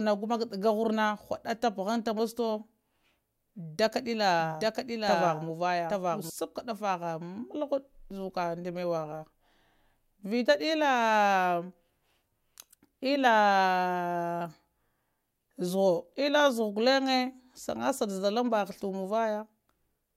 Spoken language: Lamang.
gumak ɗəga wurna gnwaɗa ka pəhanta mastawo ɗakka dilla tavaha muvaya wusapta daffaha mulhuda zuka dan mehwaha vita dilla dilla zo dilla zuhuwo gullen sangsa zadalan baha sliwe gulten